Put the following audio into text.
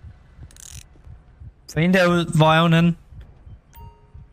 Få en derud. Hvor er hun henne?